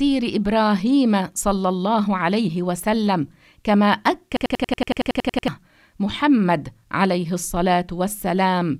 ابراهيم صلى الله عليه وسلم كما اكد محمد عليه الصلاه والسلام